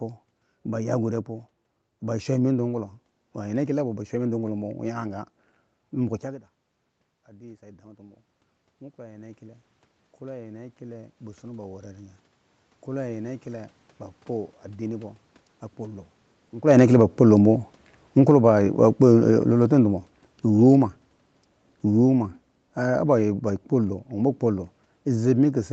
aya kpo bo shu ami da gdo anyankyle shu ami do gdo bo mo yang ombogo kya keda klo anyenkyile ba essan ba wa raren kilo anyenkyle ba kpo do ami wo mi kp do aze bimi mo kise